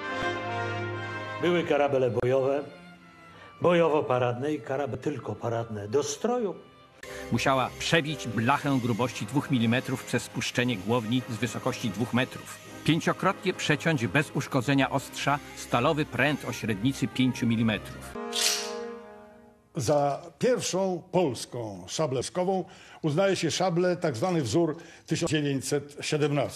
Były karabele bojowe, bojowo-paradne i karabele tylko paradne, do stroju. Musiała przebić blachę grubości 2 mm przez spuszczenie głowni z wysokości 2 metrów. Pięciokrotnie przeciąć bez uszkodzenia ostrza stalowy pręt o średnicy 5 mm. Za pierwszą polską szablę wojskową uznaje się szablę tzw. Tak wzór 1917.